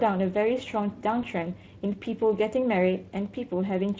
down the very strong downtrend in the people getting married and people having